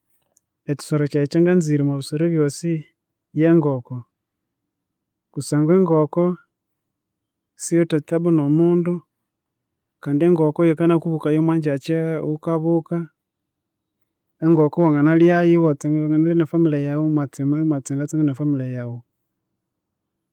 Ekyisoro kyayi ekyangazire omwe bisoro byosi yengoko kusangwa engoko, siyiwithe etabu nomundu kandi engoko yikanakubukaya omwagyakya wukabuka, engoko wanganalyayu ne family yawu imwatsema mwatsangatsanga ne family yawu